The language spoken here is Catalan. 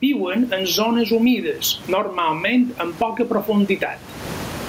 Viuen en zones humides normalment amb poca profunditat.